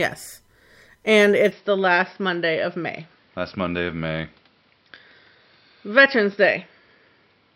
Yes. And it's the last Monday of May. Last Monday of May. Veterans Day.